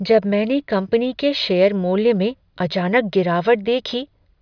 जब मैंने कंपनी के शेयर मूल्य में अचानक गिरावट देखी